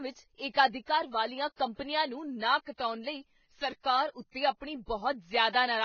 ਵਿੱਚ ਏਕਾਧਿਕਾਰ ਵਾਲੀਆਂ ਕੰਪਨੀਆਂ ਨੂੰ ਨਾ ਕਟਾਉਣ ਲਈ ਸਰਕਾਰ ਉੱਤੇ ਆਪਣੀ ਬਹੁਤ ਜ਼ਿਆਦਾ